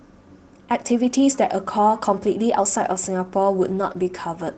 activities that occur completely outside of Singapore would not be covered